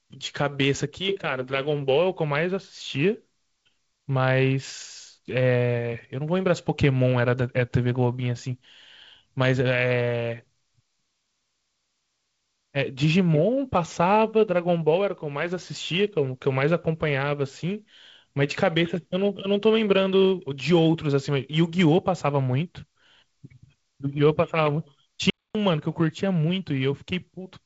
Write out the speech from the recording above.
de cabeça aqui, cara, Dragon Ball é o que eu mais assistia, mas. é, eu não vou lembrar se Pokémon era da é TV Globinho assim, mas é. É, Digimon passava, Dragon Ball era o que eu mais assistia, que eu, que eu mais acompanhava, assim. Mas de cabeça, assim, eu não, eu não tô lembrando de outros, assim. Mas Yu-Gi-Oh! passava muito. Yu-Gi-Oh! passava muito. Tinha um, mano, que eu curtia muito e eu fiquei puto,